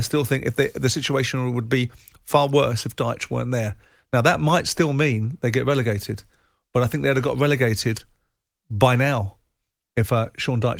still think if they, the situation would be far worse if Dyche weren't there. Now that might still mean they get relegated, but I think they'd have got relegated by now if uh, Sean Dyche